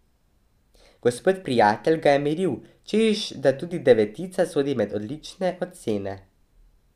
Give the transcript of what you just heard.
Gospod Prijatelj ga je miril, češ da tudi devetica sodi med odlične ocene.